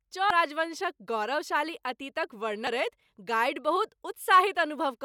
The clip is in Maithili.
चोल राजवंशक गौरवशाली अतीतक वर्णन करैत गाइड बहुत उत्साहित अनुभव